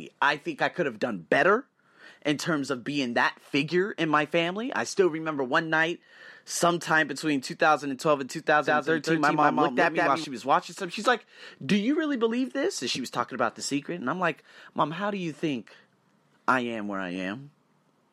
I think I could have done better in terms of being that figure in my family. I still remember one night, sometime between 2012 and 2013, my mom looked at me while she was watching something. She's like, Do you really believe this? And she was talking about the secret. And I'm like, Mom, how do you think I am where I am?